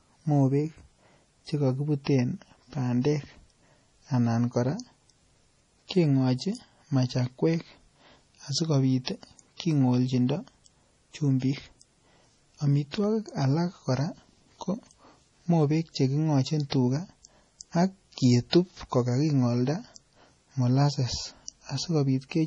mobek chekokibuten bandek anan kora keng'ochi machamuek asikobit king'olchindo chumbik . Amituakik alak kora ko mobek cheking'ochin tuga agetub kokaking'olda molasses asikobit